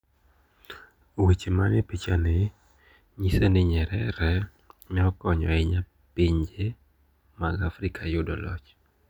Weche manie pichani nyiso ni Nyerere ne okonyo ahinya pinje mag Afrika e yudo loch.